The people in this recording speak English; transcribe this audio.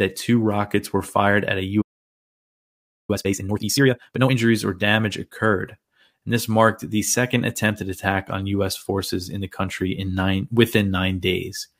that two rockets were fired at a U.S. base in northeast Syria, but no injuries or damage occurred and this marked the second attempted attack on U.S. forces in the country in nine within nine days.